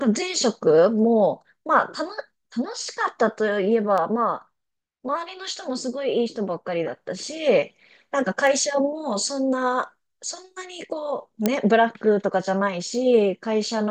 か前職も、まあたの、楽しかったといえば、まあ、周りの人もすごいいい人ばっかりだったし、なんか会社もそんな、そんなにこう、ね、ブラックとかじゃないし、会社の